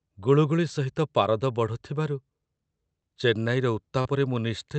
ଗୁଳୁଗୁଳି ସହିତ ପାରଦ ବଢ଼ୁଥିବାରୁ ଚେନ୍ନାଇର ଉତ୍ତାପରେ ମୁଁ ନିସ୍ତେଜ